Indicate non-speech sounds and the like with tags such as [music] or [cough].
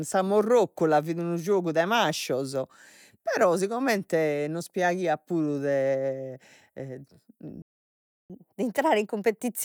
[hesitation] sa morrocula fit unu giogu de mascios, però si comente nos piaghiat puru de [hesitation] intrare in cumpetizione